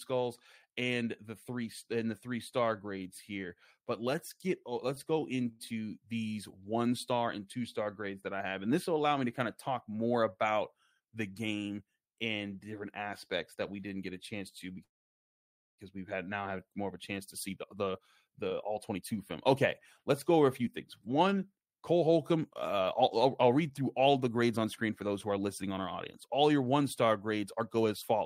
skulls, and the three and the three star grades here. But let's get oh, let's go into these one star and two star grades that I have. And this will allow me to kind of talk more about the game and different aspects that we didn't get a chance to because we've had now have more of a chance to see the the the all 22 film. Okay, let's go over a few things. One Cole Holcomb, uh, I'll, I'll, read through all the grades on screen for those who are listening on our audience. All your one star grades are go as follows